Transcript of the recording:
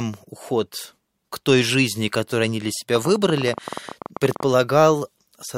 уход к той жизни, которую они для себя выбрали, предполагал